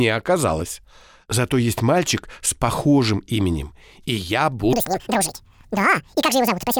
оказалось. Зато есть мальчик с похожим именем, и я буду с ним дружить. «Да, и как же его зовут?» — спросила